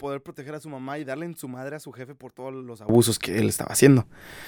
poder proteger a su mamá y darle en su madre a su jefe por todos los abusos que él estaba haciendo.